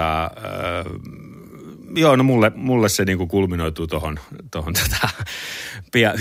öö, joo, no mulle, mulle se niinku kulminoituu tuohon tohon tota, pia,